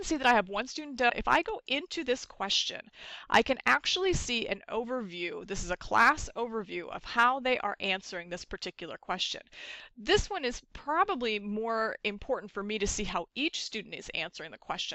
see that I have one student done, If I go into this question, I can actually see an overview. This is a class overview of how they are answering this particular question. This one is probably more important for me to see how each student is answering the question.